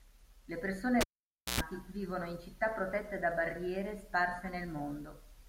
Le persone vivono in città protette da barriere sparse nel mondo.